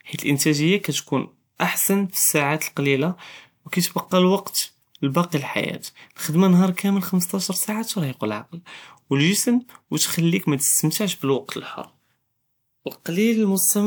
חית אלאינטאגיה קטכון אחסן פאסעות אלקליולה ו קיתבקה אלקות לבאקי אלחייאה, אלח'דמה נהאר כמל חמסעשר שעה תרחק אלעקל ואלג'סמ ותחליק מא תסתמתע בש אלקות אלחר, אלקליול אלמסתמר